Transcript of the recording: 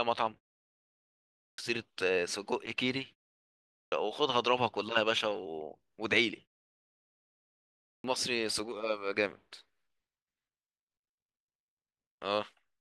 مطعم فطيرة آه، سجق كيري وخدها اضربها كلها يا باشا و... وادعي لي المصري سجق آه، جامد اه